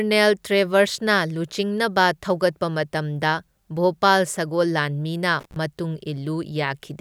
Colonel ꯇ꯭ꯔꯦꯚꯔꯁꯅ ꯂꯨꯆꯤꯡꯅꯕ ꯊꯧꯒꯠꯄ ꯃꯇꯝꯗ ꯚꯣꯄꯥꯜ ꯁꯒꯣꯜ ꯂꯥꯟꯃꯤꯅ ꯃꯇꯨꯡ ꯏꯂꯨ ꯌꯥꯈꯤꯗꯦ꯫